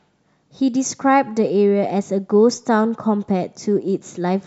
he described the area as a ghost town compared to its livelier